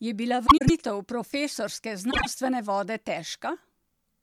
Je bila vrnitev v profesorske, znanstvene vode težka?